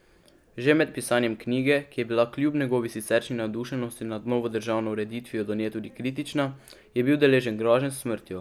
Že med pisanjem knjige, ki je bila kljub njegovi siceršnji navdušenosti nad novo državno ureditvijo do nje tudi kritična, je bil deležen groženj s smrtjo.